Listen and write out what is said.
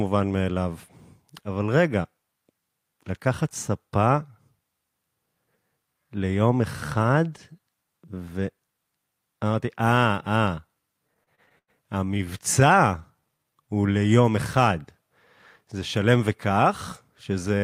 מובן מאליו. אבל רגע, לקחת ספה ליום אחד, ואמרתי, אה, אה, המבצע הוא ליום אחד. זה שלם וכך, שזה